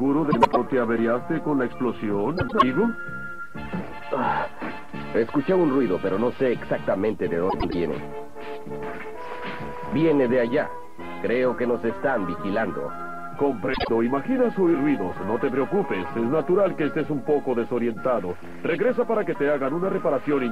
seguro de que no te averiaste con la explosión, amigo? Ah, escuché un ruido, pero no sé exactamente de dónde viene. Viene de allá. Creo que nos están vigilando. Comprendo. Imaginas oír ruidos. No te preocupes. Es natural que estés un poco desorientado. Regresa para que te hagan una reparación